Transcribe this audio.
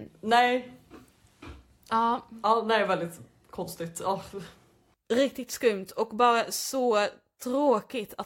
Nej. Ja. Ja, det är väldigt konstigt. Ja. Riktigt skumt och bara så tråkigt att